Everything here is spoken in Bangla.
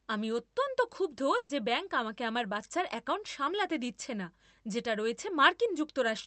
আমি অত্যন্ত ক্ষুব্ধ যে ব্যাংক আমাকে আমার বাচ্চার অ্যাকাউন্ট সামলাতে দিচ্ছে না যেটা রয়েছে মার্কিন যুক্তরাষ্ট্রে।